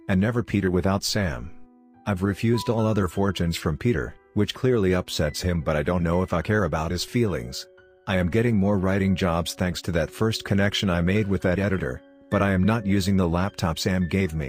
And never Peter without Sam. I've refused all other fortunes from Peter, which clearly upsets him but I don't know if I care about his feelings. I am getting more writing jobs thanks to that first connection I made with that editor, but I am not using the laptop Sam gave me.